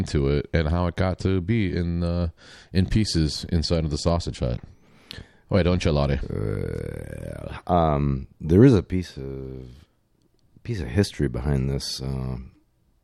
into it and how it got to be in the uh, in pieces inside of the sausage hut? Wait, don't you, Lottie? Uh, um, there is a piece of piece of history behind this uh,